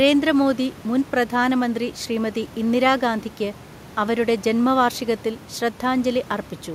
നരേന്ദ്ര മോദി മുൻ പ്രധാനമന്ത്രി ശ്രീമതി ഇന്ദിരാ ഗാന്ധിക്ക് അവരുടെ ജന്മവാർഷികത്തിൽ ശ്രദ്ധാഞജലി അർപ്പിച്ചു.